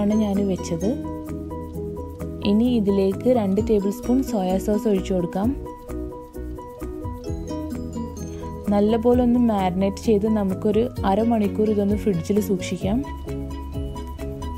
ഞാൻ വെച്ചത് ഇനി ഇതിലേക്ക് രണ്ട് ടേബിൾ സ്പൂൺ സോയാ സോസ് ഒഴിച്ചു കൊടുക്കാം നല്ലപോലെ ഒന്ന് മാരിനേറ്റ് ചെയ്ത് നമുക്കൊരു അരമണിക്കൂർ ഇതൊന്ന് ഫ്രിഡ്ജിൽ സൂക്ഷിക്കാം